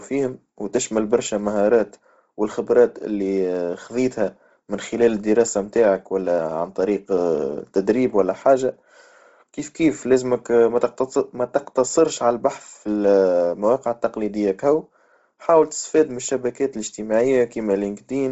فيهم، وتشمل برشا مهارات والخبرات اللي خديتها من خلال الدراسة نتاعك ولا عن طريق تدريب والا حاجة، كيف كيف لازمك ما تقتص- متقتصرش على البحث في المواقع التقليدية كاو حاول تستفاد من الشبكات الاجتماعية كما لينكد إن